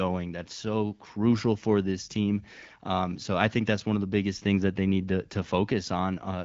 going. That's so crucial for this team. Um, so I think that's one of the biggest things that they need to, to focus on uh,